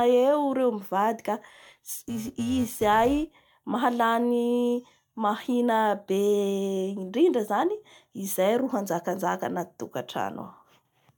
eo reo mivady ka izay mahalany mahina be indrindra zany izay ro hanjakanjaka anaty tokatrano ao.